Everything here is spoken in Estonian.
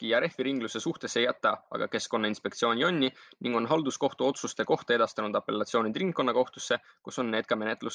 ja Rehviringluse suhtes ei jäta aga keskkonnainspektsioon jonni ning on halduskohtu otsuste kohta edastanud apellatsioonid ringkonnakohtusse, kus on need ka menetlusse